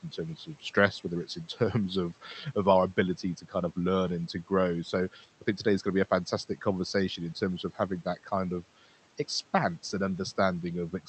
in terms of stress, whether it's in terms of of our ability to kind of learn and to grow. So I think today is going to be a fantastic conversation in terms of having that kind of expanse and understanding of